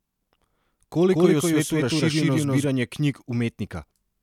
Koliko je v svetu razširjeno zbiranje knjig umetnika?